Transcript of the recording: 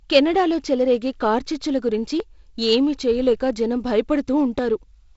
కెనడాలో చెలరేగే కార్చిచ్చుల గురించి ఏమీ చేయలేక జనం భయపడుతూ ఉంటారు.